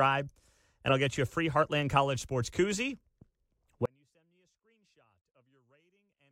and I'll get you a free Heartland College Sports koozie when and